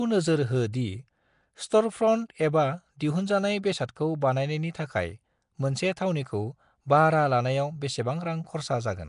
नोजोर हो the storefront एबा दिहुनजानाय बेसादखौ बानायनायनि थाखाय मोनसे थावनिखौ बाह्रा लानायाव बेसेबां रां खरसा जागोन